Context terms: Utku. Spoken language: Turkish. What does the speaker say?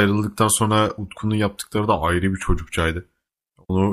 ayrıldıktan sonra Utku'nun yaptıkları da ayrı bir çocukçaydı. Onu